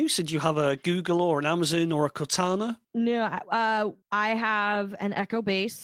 Did you have a Google or an Amazon or a Cortana? No, uh, I have an Echo Base